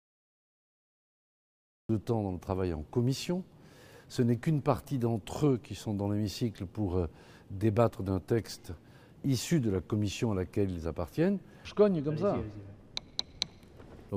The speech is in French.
députés, de temps dans le travail en commission, ce n'est qu'une partie d'entre eux qui sont dans l'hémicycle pour euh, débattre d'un texte issu de la commission à laquelle ils appartiennent. Je cogne comme ça. Donc